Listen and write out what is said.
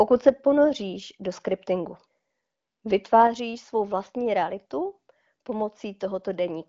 pokud se ponoříš do skriptingu. Vytváříš svou vlastní realitu pomocí tohoto deníku.